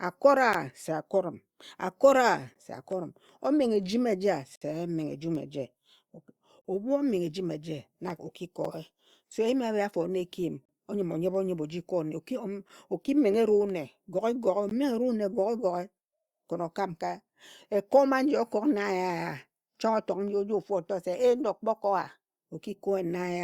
a kord a, se okorim, okord a, se akorim, omeghe ejimi eje a, se menghe ejimi eje. Ebu omenghe ejimi eje nã oki kor ye, so eyim abi afor na eki yim, onyim onyob-onyob oji kor nne. Oki menghe eru-nne goghe-goghe, omenghe eru-nne goghe-goghe khin okam nkae. Ekor m aji okok na aya-aya chang otok nji eje otor se ei ndor kpo okor a, oki koe na